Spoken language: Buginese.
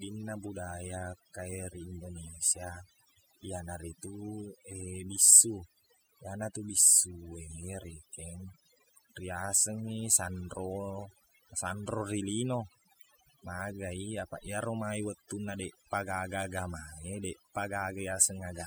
seddinna budaya ekkae ri indonesia iyanaritu bissu iyanatu bissu e rekeng riaseng i sanro- sanro ri lino magai apaq eromai wettuna deqpagaga agama e deqpagaga iyaseng